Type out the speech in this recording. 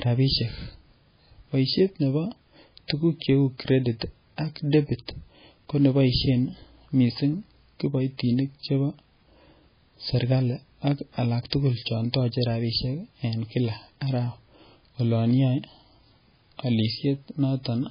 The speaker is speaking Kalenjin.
rabishek, boisheet nebo neuu credit iih ak debit, koneboishen mising iboitinik chebo serkalia ak alaak tugul chon toche rabishek en araweet olonyoe olisheet noton